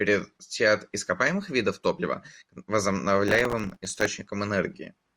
перейти от ископаемых видов топлива к возобновляемым источникам энергии.